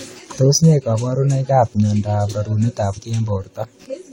Tos ne kabarunoik ab mnendo ab rerunet ab eng borto.